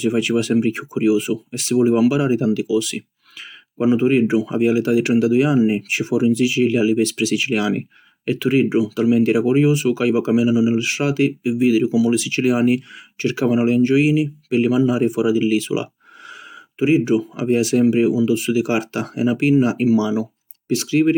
si faciva sempri chiù curiusu e si vuliva mparari tanti cosi. Quannu Turiddu avìa l’età di trentadui anni ci foru in Sicilia li Vespri Siciliani e Turiddu talmenti era curiusu ca jiva caminannu ni li strati pi vidiri comu li siciliani circavanu a li Angioini pi li mannari fora di l’isula. Turiddu avìa sempri un tozzu di carta e na pinna in manu pi scriviri